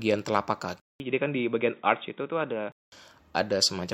bagian telapak kaki jadi kan di bagian arch itu tuh ada ada semacam